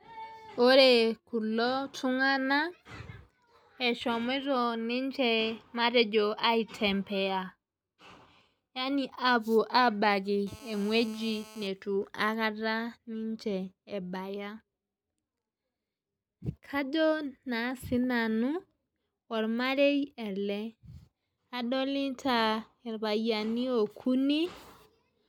Ore kulo tunganak eshomoito ninche matejo aitembea yaani apuo abaiki ewueji nitu aikata ninche ebaya ajo naa sinanu ormarei ele adolita irpayiani ookuni